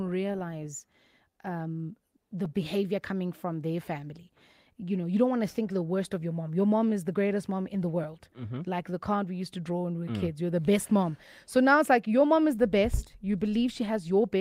realize um, the behavior coming from their family you know you don't want to think the worst of your mom your mom is the greatest mom in the world mm-hmm. like the card we used to draw when we were mm. kids you're the best mom so now it's like your mom is the best you believe she has your